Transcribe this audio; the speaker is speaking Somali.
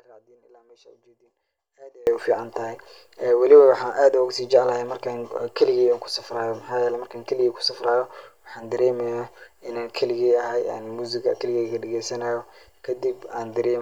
ayeey ufican tahay, ee waliba waxaan aad ooga sii jeclahay marki aan kaligeyda kusafrayo, waxaa yeele marki aan kaligeyda kusafrayo waxaa dareemaya inaan kaligey ahay oo musiga kakigeey dageysanaayo, kadib aan dareemayo